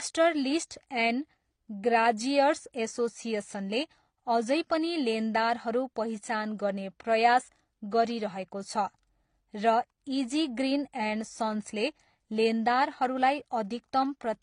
pastoralist and graziers एसोसिएसनले अझै पनि लेनदारहरू पहिचान गर्ने प्रयास गरिरहेको छ र इजी ग्रिन एन्ड सन्सले लेनदारहरूलाई अधिकतम